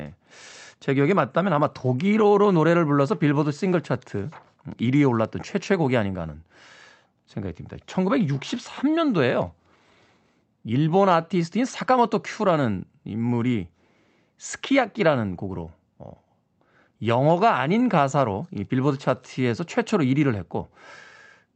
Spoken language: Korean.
예. 제 기억에 맞다면 아마 독일어로 노래를 불러서 빌보드 싱글 차트 1위에 음, 올랐던 최초의 곡이 아닌가 하는 생각이 듭니다. 1963년도에요. 일본 아티스트인 사카모토 큐라는 인물이 스키야끼라는 곡으로 어, 영어가 아닌 가사로 이 빌보드 차트에서 최초로 1위를 했고